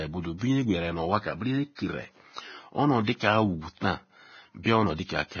budu buruye eqwieyari nu onwaka buru nye keriayi onodike owogu taan bia onodike akayi